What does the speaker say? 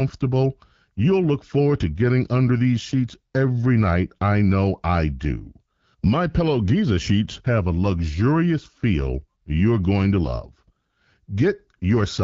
comfortable. You'll look forward to getting under these sheets every night. I know I do. My Pillow Giza sheets have a luxurious feel you're going to love. Get yourself